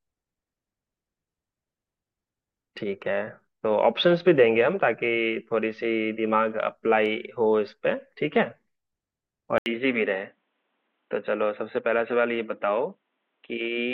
ठीक है तो ऑप्शंस भी देंगे हम ताकि थोड़ी सी दिमाग अप्लाई हो इस पे ठीक है और इजी भी रहे तो चलो सबसे पहला सवाल ये बताओ कि